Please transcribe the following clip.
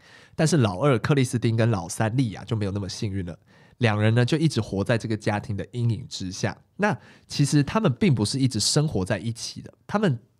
但是老二克里斯汀跟老三莉亚就没有那么幸运了，两人呢就一直活在这个家庭的阴影之下。那其实他们并不是一直生活在一起的，他们